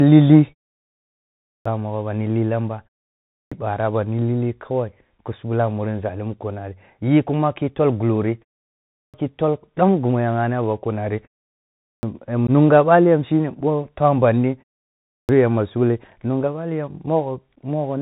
lili ba minogho ba, ni lilan ba, boar aba, ni lili kawai ki sughla mura nzali yikima ki told om yimu ya ghana ba ko nari e nunga bali yam shini bo ntoam banri tebe yamba sughle, nunga bali yam mogho-mogho